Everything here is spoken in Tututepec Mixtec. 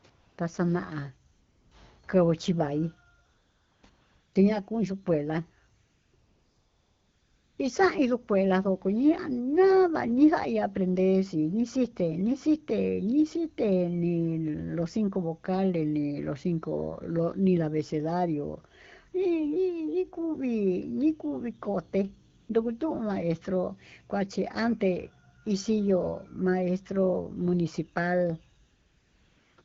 Taxana'a kochi va'í teñakuxi escuela ixain escuela nduko, ñii ñava'a ñiava ndanexi ndixii, tenixi té nixii tene'é los cinco vocales ni lo cinco lo avecedarió ñi ñi ñikuví, ñikuvi koté ndoko tuu maestró kuachí antes ixii yo'o, maestro municipal